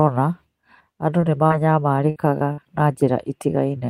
korona, andũ nĩ maanyamarĩkaga na njĩra itiganĩte